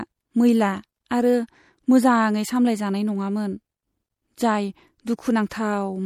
मैला आरो मोजाङै सामलायजानाय नङामोन, जाय दुखुनांथावमोन।